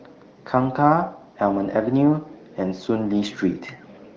Kangkar Almond Avenue and Soon Lee Street